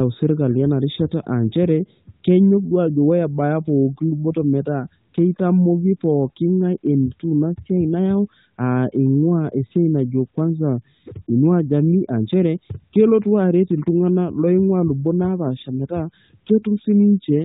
sirkali ena rishata aa nchere, kenyok duoo oye ebaiki pookin luboto, metaa kitamoki ppong'ae enetiu ina iai nayau, aa eing'ua esiai najo kwanza ing'uaa jamii aa kelotu aret iltunganak oing'uaa ilubot napaasha, metaa ketum sii ninche,